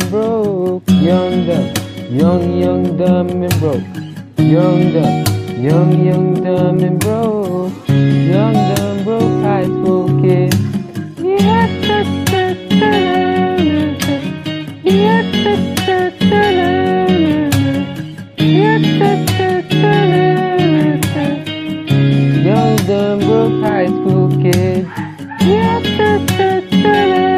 and broke. Young, dumb, young, young, dumb, and broke. Young, dumb. Young, young, dumb and broke. Young, dumb, broke high school kid. Young, dumb, broke high school kid.